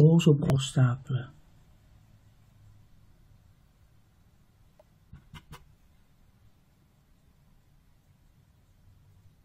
roze op roze stapelen.